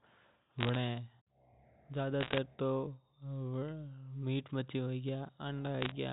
ज्यादातर तो मीट माछी है गिया